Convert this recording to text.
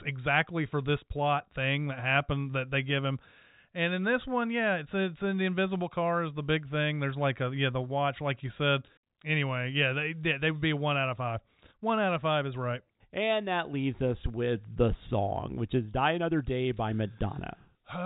exactly for this plot thing that happened that they give him and in this one yeah it's it's in the invisible car is the big thing there's like a yeah the watch like you said anyway, yeah, they, they, they would be one out of five. One out of five is right. And that leaves us with the song, which is "Die Another Day" by Madonna.